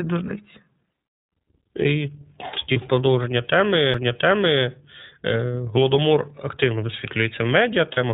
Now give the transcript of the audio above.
дурниць. І тоді в продовження теми. Е, голодомор активно висвітлюється в медіа, тема